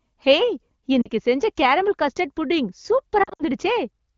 ஹே... இன்னிக்கு செஞ்ச caramel custard pudding சூப்பரா வந்துடுச்சே...